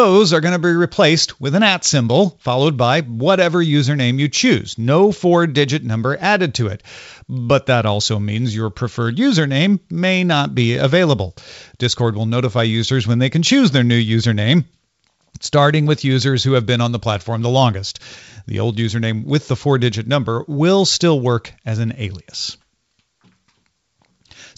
Those are going to be replaced with an at symbol, followed by whatever username you choose. No four digit number added to it. But that also means your preferred username may not be available. Discord will notify users when they can choose their new username, starting with users who have been on the platform the longest. The old username with the four digit number will still work as an alias.